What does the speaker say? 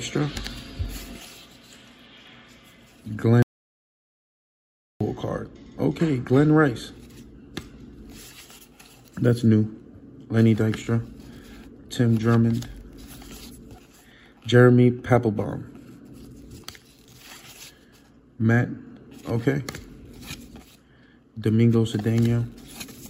Dykstra. Glen, card. Okay, Glen Rice. That's new. Lenny Dykstra. Tim Drummond, Jeremy Papelbon, Matt, okay, Domingo Cedeno,